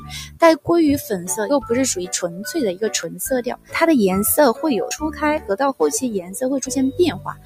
带鲑鱼粉色，又不是属于纯粹的一个纯色调，它的颜色会有初开、合到后。些颜色会出现变化，